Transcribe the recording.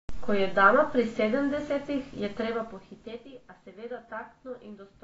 Ko je dama pri sedemdesetih, je treba pohiteti, a seveda taktno in